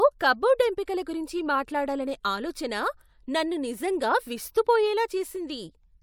Cupboard ఎంపికల గురించి మాట్లాడాలనే ఆలోచన నన్ను నిజంగా విస్తుపోయేలా చేసింది.